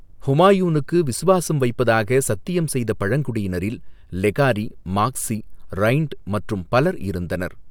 ஹுமாயூனுக்கு விசுவாசம் வைப்பதாக சத்தியம் செய்த பழங்குடியினரில் லெகாரி, மாக்ஸி, ரைண்ட் மற்றும் பலர் இருந்தனர்.